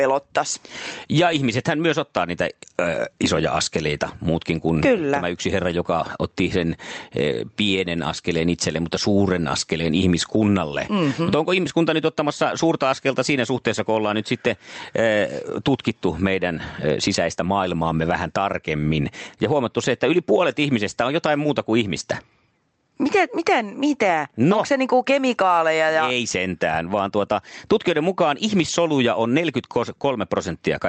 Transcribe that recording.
pelottas. Ja ihmisethän myös ottaa niitä ö, isoja askeleita, muutkin kuin Kyllä. tämä yksi herra, joka otti sen ö, pienen askeleen itselle, mutta suuren askeleen ihmiskunnalle. Mm-hmm. Mutta onko ihmiskunta nyt ottamassa suurta askelta siinä suhteessa, kun ollaan nyt sitten ö, tutkittu meidän ö, sisäistä maailmaamme vähän tarkemmin ja huomattu se, että yli puolet ihmisestä on jotain muuta kuin ihmistä? Miten, miten, mitä? No, Onko se niinku kemikaaleja? Ja... Ei sentään, vaan tuota, tutkijoiden mukaan ihmissoluja on 43 prosenttia